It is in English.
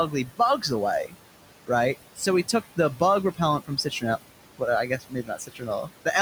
ugly bugs away, right? So we took the bug repellent from Citronella. What I guess maybe not Citronella. The